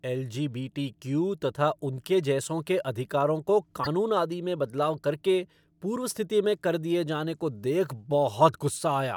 LGBTQ तथा उनके जैसों के अधिकारों को क़ानून आदि में बदलाव करके पूर्व स्थिति में कर दिए जाने को देख बहुत गुस्सा आया।